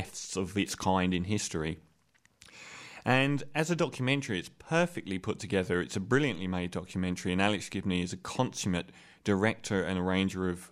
thefts of its kind in history. And as a documentary, it's perfectly put together. It's a brilliantly made documentary, and Alex Gibney is a consummate director and arranger of